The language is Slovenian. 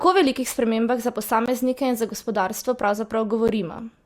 kako velikih spremembah za posameznike in za gospodarstvo pravzaprav govorimo?